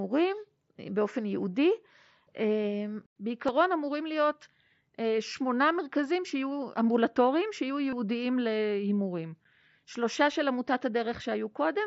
הימורים אה, באופן ייעודי. אמ, בעיקרון אמורים להיות אה, שמונה מרכזים שיהיו אמבולטוריים, שיהיו ייעודיים להימורים. שלושה של עמותת הדרך שהיו קודם